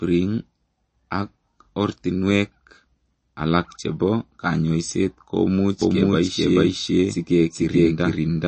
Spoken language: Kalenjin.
Asprin ak ortinwek alaak chepoo kanyoiseet komuuch kebaishee sikekirindaa